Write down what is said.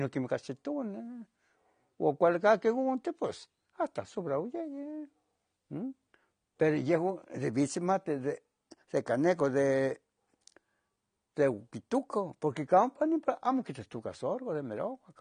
cachi tuna, ucualicaqueh unti hasta sobre oyeye m, pero yeh o de vi semati de Caneco de oc quituca porque campa nipa amo quituhtuca sorgo de milauac ic